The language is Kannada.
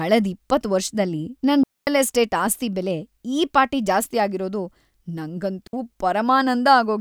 ಕಳೆದ್ ಇಪ್ಪತ್ತ್ ವರ್ಷದಲ್ಲಿ ನನ್ ರಿಯಲ್ ಎಸ್ಟೇಟ್ ಆಸ್ತಿ ಬೆಲೆ ಈ ಪಾಟಿ ಜಾಸ್ತಿ ಆಗಿರೋದು ನಂಗಂತೂ ಪರಮಾನಂದ ಆಗೋಗಿದೆ.